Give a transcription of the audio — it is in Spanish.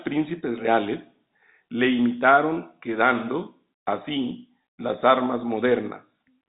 príncipes reales, le imitaron quedando, así, las armas modernas.